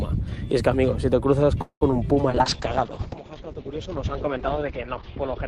Y es que, amigos si te cruzas con un puma, las has cagado. Como dato curioso, nos han comentado de que no, por lo